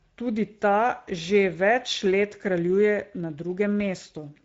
Tudi ta že več let kraljuje na drugem mestu.